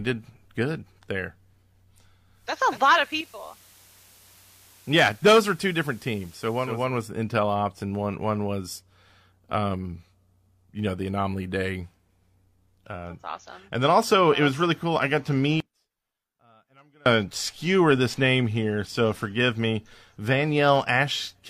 did good there. That's a lot of people. Yeah, those were two different teams. So one was Intel Ops, and one one was, um, you know, the Anomaly Day. Uh, That's awesome. And then also, it was really cool. I got to meet, gonna skewer this name here, so forgive me, Vaniel